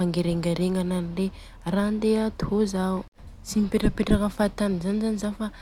fangerengeregna ny ra handeha atô zaho. Tsy mipetrapetrapetraka fahatany zany zaho fa